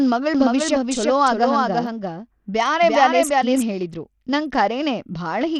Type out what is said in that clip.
ಮಗಳ್‌ ಭವಿಷ್ಯಕ್ ಛೋಲೋ ಆಗಹಂಗ ಬ್ಯಾರೆಬ್ಯಾರೆ ಸ್ಕೀಮ್‌ ಹೇಳಿದ್ರು, ನಂಗ್ ಖರೇನೇ ಭಾಳ